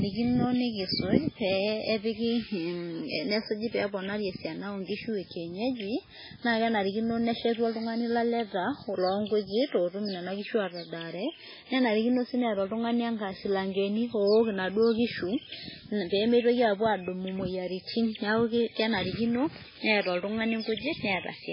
naanarikino nikisuj pee epiki mmh nesuji peeponari esiana oonkishu ekienyeji, naa kenarikino neshetu oltung'ani laleta loonkujit ootum nena kishu atadaare nenarikino sii neeta oltung'ani silankeni oowok inaduo kishu peemeitoki aapuo aadumu moyiaritin. Neeku kenarikino neeta oltung'ani nkujit neeta sii